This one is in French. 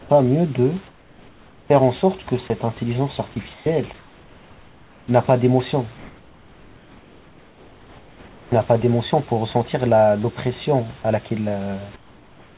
pas mieux faire en sorte que cette intelligence artificielle n'a pas d'émotion, n'a pas d'émotion pour ressentir la, l'oppression à laquelle, euh,